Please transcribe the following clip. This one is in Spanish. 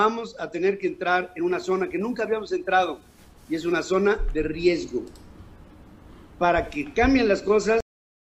vamos a tener que entrar en una zona que nunca habíamos entrado y es una zona de riesgo. Para que cambien las cosas,